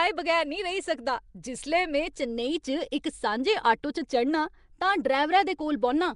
बगैर नेईं रेही सकदा जिसलै में चेन्नई च इक सांझे आटो च चढ़नां ते ड्राइवरै दे कोल बौह्न्नां।